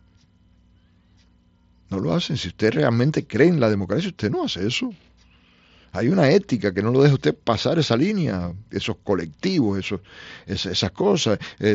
No lo hacen. Si usted realmente cree en la democracia, usted no hace eso. Hay una ética que no lo deja usted pasar esa línea, esos colectivos, esos, esas cosas, eh,